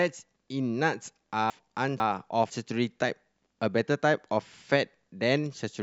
fats in nuts are of unsaturated type a better type of fat than saturated